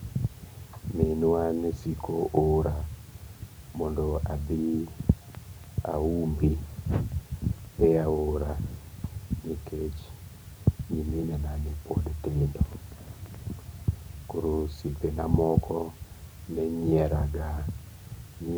minwa ne siko ora mondo adhi aumbi e aora. Nikech nyiminena ne pod tindo. Koro osiepe na moko ne nyiera ga ni